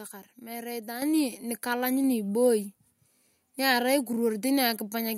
asakar meere itaan nikalamyniarai ekuor ekurunorita tani